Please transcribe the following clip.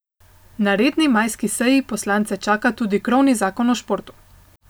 Na redni majski seji poslance čaka tudi krovni zakon o športu.